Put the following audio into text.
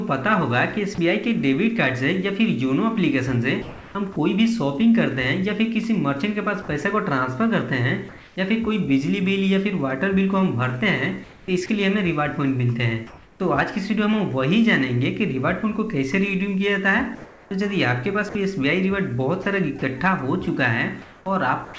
पता होगा कि एस के डेबिट कार्ड से या फिर योनो अप्लीकेशन से हम कोई भी शॉपिंग करते हैं या फिर किसी मर्चेंट के पास पैसे को ट्रांसफ़र करते हैं या फिर कोई बिजली बिल या फिर वाटर बिल को हम भरते हैं तो इसके लिए हमें रिवार्ड पॉइंट मिलते हैं तो आज की इस वीडियो में हम वही जानेंगे कि रिवार्ड पॉइंट को कैसे रिडीम किया जाता है तो यदि आपके पास भी एस बी आई बहुत सारा इकट्ठा हो चुका है और आप उसे